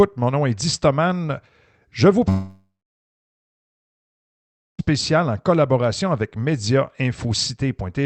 Mon nom est Distoman. Je vous spéciale en collaboration avec MediaInfoCité.tv,